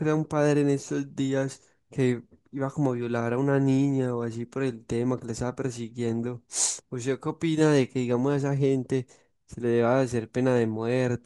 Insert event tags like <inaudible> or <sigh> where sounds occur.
era un padre en estos días que iba como a violar a una niña o así por el tema que le estaba persiguiendo. <sniffs> ¿Usted qué opina de que, digamos, a esa gente se le deba hacer pena de muerte,